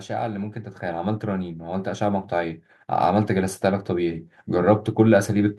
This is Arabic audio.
الأشعة اللي ممكن تتخيل عملت رنين عملت أشعة مقطعية عملت جلسات علاج طبيعي جربت كل أساليب